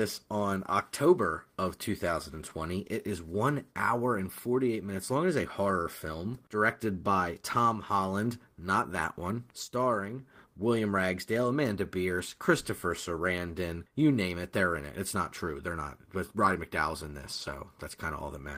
this on October of 2020. It is one hour and 48 minutes long. It is a horror film directed by Tom Holland, not that one, starring William Ragsdale, Amanda Bearse, Christopher Sarandon, you name it, they're in it. It's not true. They're not. But Roddy McDowall's in this, so that's kind of all that